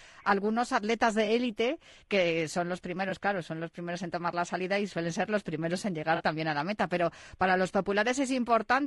algunos atletas de élite que son los primeros, claro, son los primeros en tomar la salida y suelen ser los primeros en llegar también a la meta, pero para los populares es importante